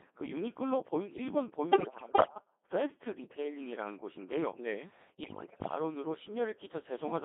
그 유니클로 본 일본 본사가 페스트 리테일링이라는 곳인데요. 네. 임원의 발언으로 심려를 끼쳐 죄송하다는